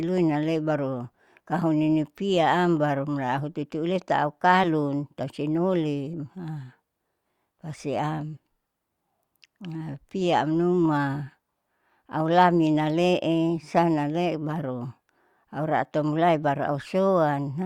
luin ale baru kahoninipiam baru mula aututu uleta au kalun, tau sinoli tausiam. piam numa aulamin ale'e isan ale'e baru auratoumuali baru ausoan